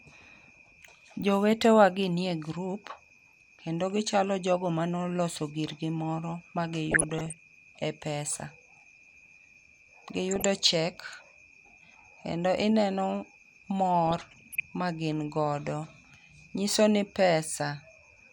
Jowete wa gi ni e group kendo gichalo jogo mane oloso girgi moro ma giyudo e pesa. Giyudo cheque, kendo ineno mor ma gin godo. Nyiso ni pesa